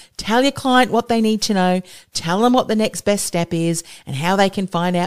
Tell your client what they need to know, tell them what the next best step is, and how they can find out